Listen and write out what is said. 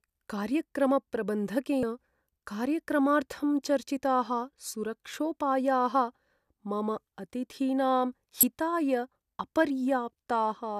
कार्यक्रमप्रबन्धकेन कार्यक्रमार्थं चर्चिताः सुरक्षोपायाः मम अतिथीनां हिताय अपर्याप्ताः